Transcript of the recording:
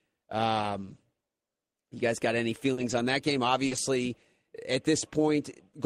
Um, you guys got any feelings on that game? Obviously, at this point,